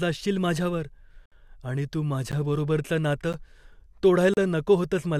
असशील माझ्यावर आणि तू माझ्या बरोबरचं नातं तोडायला नको होतंस मला.